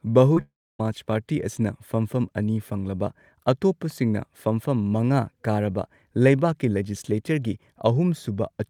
Bahujan Samaj party ꯑꯁꯤꯅ ꯐꯝꯐꯝ ꯑꯅꯤ ꯐꯪꯂꯕ ꯑꯇꯣꯞꯄꯁꯤꯡꯅ ꯐꯝꯐꯝ ꯃꯉꯥ ꯀꯥꯔꯕ ꯂꯩꯕꯥꯛꯀꯤ ꯂꯦꯖꯤꯁꯂꯦꯆꯔꯒꯤ ꯑꯍꯨꯝ ꯁꯨꯕ